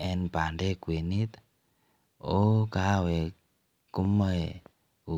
en bandek kwenet ako kawek chuton